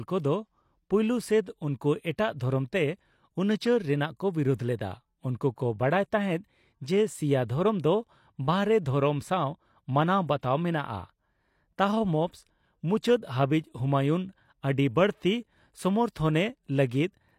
ᱠᱚᱫᱚ ᱯᱳᱭᱞᱳ ᱥᱮᱫ ᱩᱱᱠᱩ ᱮᱴᱟᱜ ᱫᱷᱚᱨᱚᱢ ᱛᱮ ᱩᱱᱩᱪᱟᱹᱨ ᱨᱮᱱᱟᱜ ᱠᱚ ᱵᱤᱨᱩᱫᱽ ᱞᱮᱫᱟ, ᱩᱱᱠᱩ ᱠᱚ ᱵᱟᱰᱟᱭ ᱛᱟᱦᱮᱫ ᱡᱮ ᱥᱤᱭᱟ ᱫᱷᱚᱨᱚᱢ ᱫᱚ ᱵᱟᱦᱨᱮ ᱫᱷᱚᱨᱚᱢ ᱥᱟᱣ ᱢᱟᱱᱟᱣ ᱵᱟᱛᱟᱣ ᱢᱮᱱᱟᱜᱼᱟ ᱾ ᱛᱟᱦᱢᱟᱯᱥ ᱢᱩᱪᱟᱹᱫ ᱦᱟᱹᱵᱤᱡ ᱦᱩᱢᱟᱭᱩᱱ ᱟᱰᱤ ᱵᱟᱹᱲᱛᱤ ᱥᱚᱢᱚᱨᱛᱦᱚᱱᱮ ᱞᱟᱜᱤᱫ